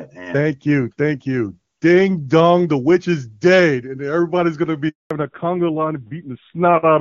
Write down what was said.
And- thank you, thank you ding dong, the witch is dead, and everybody's gonna be having a conga line beating the snot out